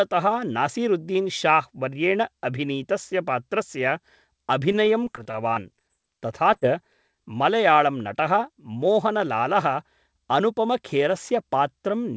मूलतः नासीरुद्दीन् शाह् वर्येण अभिनीतस्य पात्रस्य ​​अभिनयं कृतवान्, तथा च मलयाळम् नटः मोहनलालः अनुपमखेरस्य पात्रं